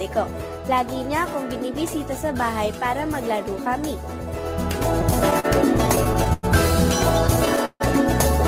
ko. Lagi niya akong binibisita sa bahay para maglaro kami.